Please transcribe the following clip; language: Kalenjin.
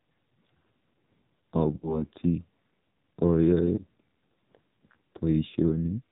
Obwoti oyoe boisioni